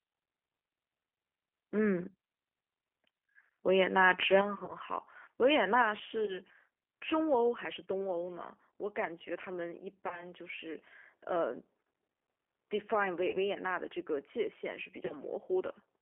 嗯，维也纳治安很好。维也纳是中欧还是东欧呢？我感觉他们一般就是呃，define 维维也纳的这个界限是比较模糊的。